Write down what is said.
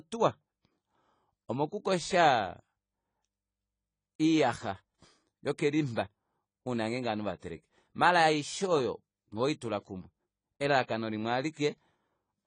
outuwa omokukosha iyaaxa yokelimba uuna ngenge ovanhu vateleka maala aishe ooyo ngenge oweitula kumwe elalakano limwe alike